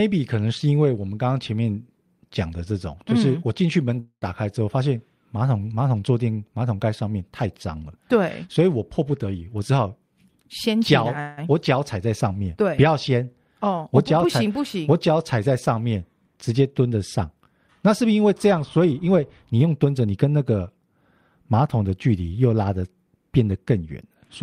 ，maybe 可能是因为我们刚刚前面。讲的这种，就是我进去门打开之后，发现马桶马桶坐垫、马桶盖上面太脏了，对，所以我迫不得已，我只好先脚，我脚踩在上面，对，不要先哦，我脚不行不行，我脚踩在上面，直接蹲着上。那是不是因为这样，所以因为你用蹲着，你跟那个马桶的距离又拉的变得更远，所